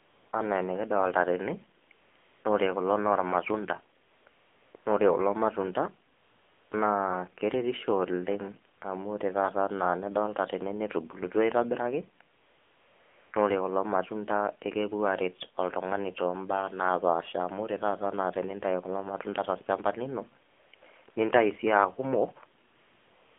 enaa enikidoolta tene, naa ore kulo naa irmatunda, ore, kulo matunda, naa keretisho oleng amu ore taata, anaa enidolta tene netubulutua aitobiraki, naa ore kulo matunda kepuo aaret oltungani too mbaa naapaasha. amu ore taata tenintayu kulo matunda tolchampa lino, nintayu sii aakumok,